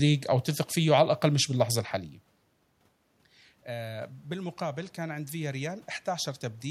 ليج او تثق فيه على الاقل مش باللحظه الحاليه آه، بالمقابل كان عند فيا ريال 11 تبديل